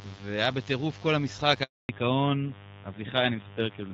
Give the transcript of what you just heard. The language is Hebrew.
והיה בטירוף כל המשחק, היה בדיכאון. אביחי, אני מספר כאילו למי